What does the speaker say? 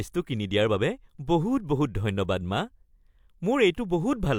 ড্ৰেছটো কিনি দিয়াৰ বাবে বহুত বহুত ধন্যবাদ, মা! মোৰ এইটো বহুত ভাল